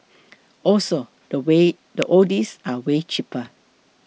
also the way the oldies are way cheaper